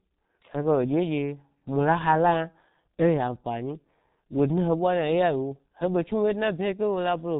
hega lo ɗye ɗye mula he la yna eyi amfanyini-wo dna he ɓwari in ya yiwu he ɓe chni wo ye dna ɓye n hekela wo la ɓelo-belo,